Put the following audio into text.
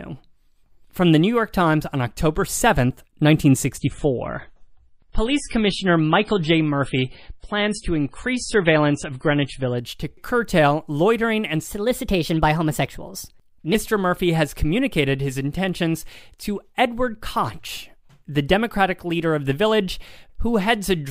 From the New York Times on October 7th, 1964. Police Commissioner Michael J. Murphy plans to increase surveillance of Greenwich Village to curtail loitering and solicitation by homosexuals. Mr. Murphy has communicated his intentions to Edward Koch, the Democratic leader of the village, who heads a